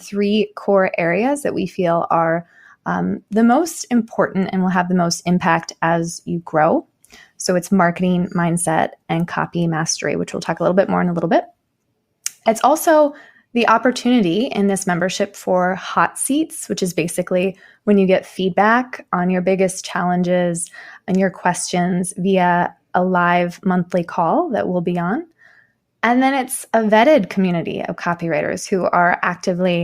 three core areas that we feel are um, the most important and will have the most impact as you grow. So it's marketing, mindset, and copy mastery, which we'll talk a little bit more in a little bit. It's also the opportunity in this membership for hot seats, which is basically when you get feedback on your biggest challenges and your questions via a live monthly call that we'll be on. And then it's a vetted community of copywriters who are actively